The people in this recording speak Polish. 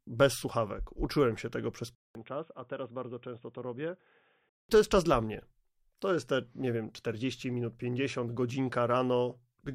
bez słuchawek. Uczyłem się tego przez pewien czas, a teraz bardzo często to robię. I to jest czas dla mnie. To jest te, nie wiem, 40 minut, 50, godzinka rano,